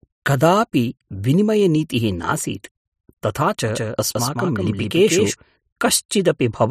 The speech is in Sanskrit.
कदापि विनिमयनीतिः नासीत्, तथा च अस्माकं लिपिकेषु कश्चिदपि